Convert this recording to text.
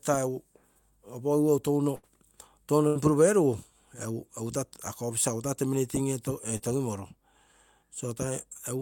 letter opogigu egu touno improve erugu ako officer ege taa terminating etogimoru